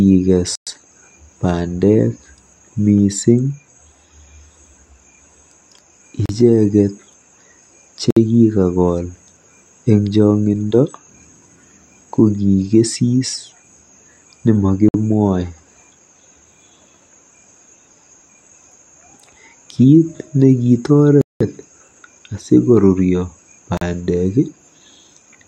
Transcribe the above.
kikes pandek miising. Icheket chekikakol eng chong'indo ko kikesis nemokimwoei. Kiit nekitoret asikorurio pandek